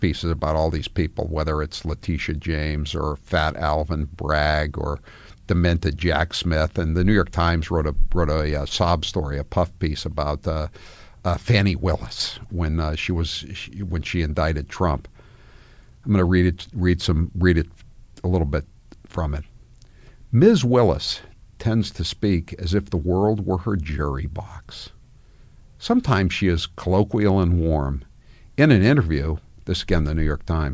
pieces about all these people, whether it's Letitia James or Fat Alvin Bragg or demented Jack Smith, and the New York Times wrote a wrote a, uh, sob story, a puff piece about uh, uh Fani Willis when uh, she was she, when she indicted Trump. I'm going to read it read some read it a little bit from it. Ms. Willis tends to speak as if the world were her jury box. Sometimes she is colloquial and warm. In an interview, this again, the New York Times,